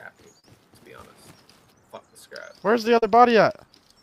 Scrappy. To be honest. Fuck the Scrap. Where's the other body at?